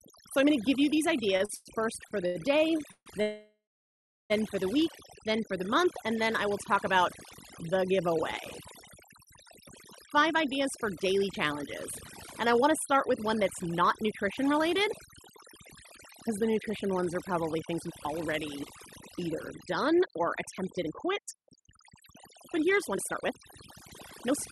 So I'm going to give you these ideas first for the day, then for the week, then for the month, and then I will talk about the giveaway. Five ideas for daily challenges. And I want to start with one that's not nutrition related, because the nutrition ones are probably things you've already either done or attempted and quit. But here's one to start with no